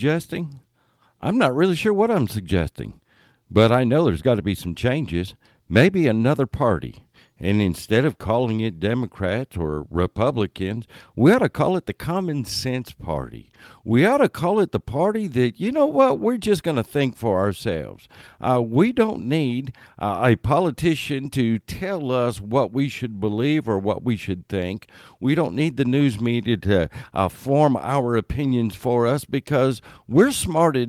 suggesting? I'm not really sure what I'm suggesting, but I know there's got to be some changes. Maybe another party. And instead of calling it Democrats or Republicans, we ought to call it the Common Sense Party. We ought to call it the party that, you know what, we're just going to think for ourselves. Uh, we don't need uh, a politician to tell us what we should believe or what we should think. We don't need the news media to uh, form our opinions for us because we're smart